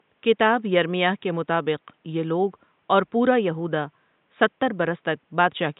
کتاب یرمیاہ کے مطابق یہ لوگ اور پورا یہوداہ ستر برس تک بادشاہ